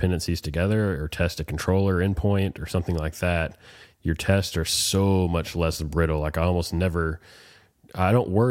dependencies together or test a controller endpoint or something like that your tests are so much less brittle like I almost never I don't worry